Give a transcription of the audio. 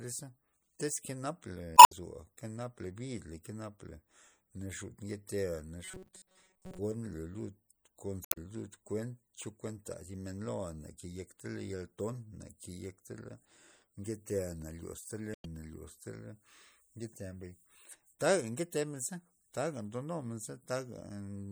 nareza tez kenam la lozoa kenam la kenap la bidla naxut nketa naxut gon la lud konsej lud kuent cho zi kuent ta loa' nakeyek tala jwa'n nton na keyektala nkenea na lyoztala na lyoztala nketea taga nketemen taga ndonumenza taga